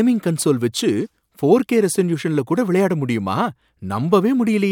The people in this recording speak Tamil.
கேமிங் கன்சோல் வச்சு ஃபோர் கே ரெசல்யூஷன்ல கூட விளையாட முடியுமா நம்பவே முடியலையே